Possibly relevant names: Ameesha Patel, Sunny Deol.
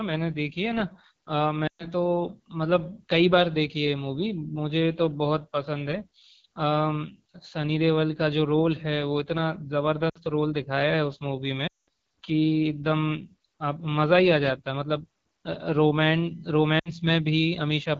मैंने देखी है ना अ, मैंने तो मतलब कई बार देखी है मूवी मुझे तो बहुत पसंद है अम, सनी देओल का जो रोल है वो इतना जबरदस्त रोल दिखाया है उस मूवी में कि एकदम आप मजा ही आ जाता है मतलब रोमैन रोमांस में भी अमीषा